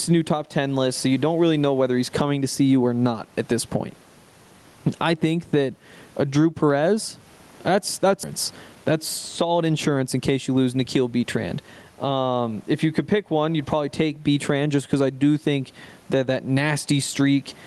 a new top 10 list, so you don't really know whether he's coming to CU or not at this point. I think that a uh, Drew Perez, that's that's insurance. That's solid insurance in case you lose Nikhil Beatrand. Um, if you could pick one, you'd probably take Beatrand just because I do think that that nasty streak